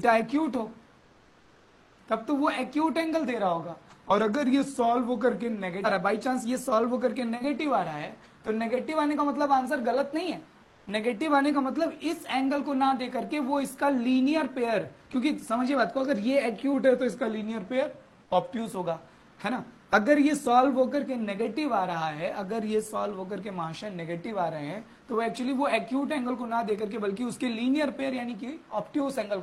theta acute हो तब तो वो एक्यूट एंगल दे रहा होगा और अगर ये सॉल्व होकर के नेगेटिव रहा है बाई चांस ये सॉल्व होकर के नेगेटिव आ रहा है तो नेगेटिव आने का मतलब आंसर गलत नहीं है नेगेटिव आने का मतलब इस एंगल को ना दे करके वो इसका लीनियर पेयर क्योंकि समझिए बात को अगर ये एक्यूट है तो इसका लीनियर पेयर ऑप्टूस होगा है ना अगर ये सॉल्व होकर के नेगेटिव आ रहा है अगर ये सॉल्व होकर के महाशय नेगेटिव आ रहे हैं तो वो एक्चुअली वो एक्यूट एंगल को ना दे करके बल्कि उसके लीनियर पेयर यानी कि ऑप्ट्यूस एंगल